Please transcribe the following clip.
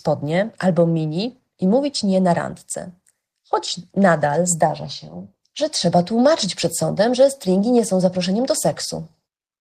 spodnie albo mini i mówić nie na randce. Choć nadal zdarza się, że trzeba tłumaczyć przed sądem, że stringi nie są zaproszeniem do seksu.